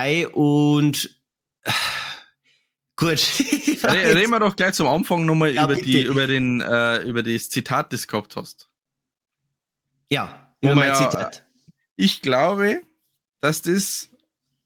ein und gut. Reden wir doch gleich zum Anfang nochmal ja, über bitte. die über den äh, über das Zitat, das du gehabt hast. Ja, wo mein Zitat. Ja, ich glaube, dass das